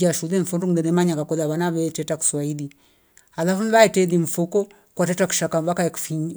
shule mfundo ngule manya wanaveeteta kiswahili alafu mvai teli mfuko kwateta kishka vake kufinyi